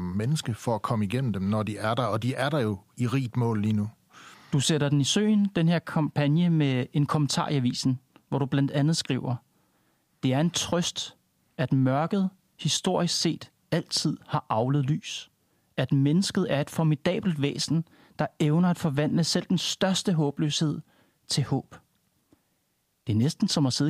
menneske, for at komme igennem dem, når de er der? Og de er der jo i rigt mål lige nu. Du sætter den i søen, den her kampagne med en kommentar i avisen hvor du blandt andet skriver, det er en trøst, at mørket historisk set altid har avlet lys. At mennesket er et formidabelt væsen, der evner at forvandle selv den største håbløshed til håb. Det er næsten som at sidde